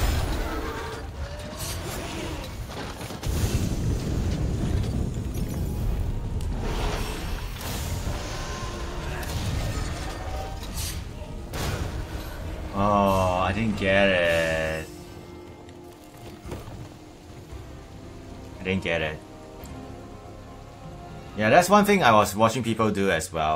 get it. I didn't get it. Yeah, that's one thing I was watching people do as well.